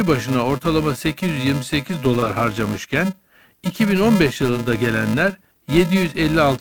başına ortalama 828 dolar harcamışken 2015 yılında gelenler 756